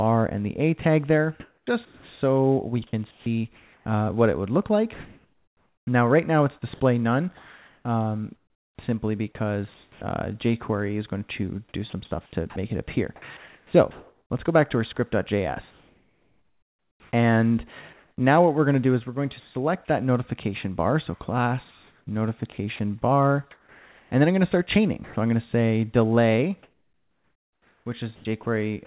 bar and the a tag there, just so we can see uh, what it would look like. Now, right now it's display none, um, simply because uh, jQuery is going to do some stuff to make it appear. So let's go back to our script.js. And now what we're going to do is we're going to select that notification bar. So class notification bar. And then I'm going to start chaining. So I'm going to say delay, which is jQuery